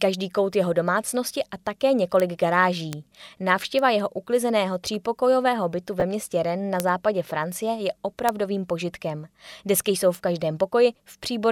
každý kout jeho domácnosti a také několik garáží. Návštěva jeho uklizeného třípokojového bytu ve městě Rennes na západě Francie je opravdovým požitkem. Desky jsou v každém pokoji, v příborníku,